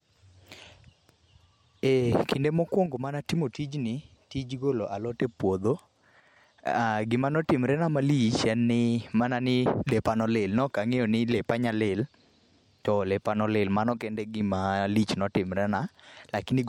Ee kinde mokwongo mane atimo tijni, tij golo alot e puodho um, gima ne otimore na malich en ni, mana ni lepa nolil. Ne ok angéyo ni lepa nyalil, to lepa nolil. Mano kende e gima lich notimore na. Lakini